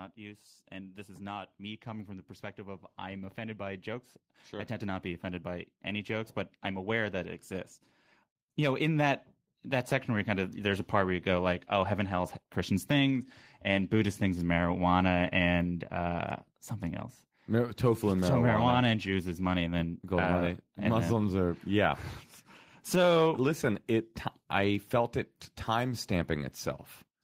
not use. And this is not me coming from the perspective of I'm offended by jokes. Sure. I tend to not be offended by any jokes, but I'm aware that it exists. You know, in that that section where you kind of there's a part where you go like, oh, heaven, hell's Christians things, and Buddhist things is marijuana and uh, something else. Mar- tofu and marijuana. So marijuana and Jews is money, and then gold uh, money. Muslims then, are yeah. so listen, it t- I felt it time stamping itself.